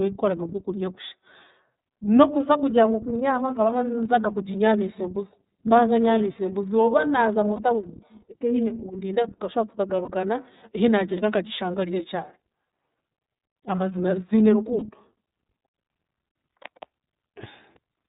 ekoraga ogwokurya kusha. N'okuza kugira ngu kunyama nkaba zanga kuginyaamiisa embuzi, mbanza nyaamiisa embuzi oba naaza mu tawuni, ekeine kundinda tukashuba tukagarukana ehi naagireka nkashanga eriho ekyari. Amazima ziine rukundo.